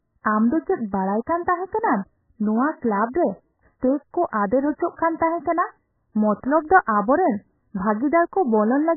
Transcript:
ᱟᱢ ᱫᱚ ᱪᱮᱫ ᱵᱟᱰᱟᱭᱠᱟᱱ ᱛᱟᱦᱮᱠᱟᱱᱟᱢ ᱱᱚᱣᱟ ᱠᱞᱟᱵ ᱨᱮ ᱥᱴᱮᱜ ᱠᱚ ᱟᱫᱮᱨ ᱚᱪᱚᱜ ᱠᱟᱱ ᱛᱟᱦᱮᱸᱠᱟᱱᱟ ? ᱢᱚᱛᱞᱚᱵ ᱫᱚ ᱟᱵᱚᱨᱮᱱ ᱵᱷᱟᱹᱜᱤᱫᱟᱨᱠᱚ ᱵᱚᱞᱚᱱ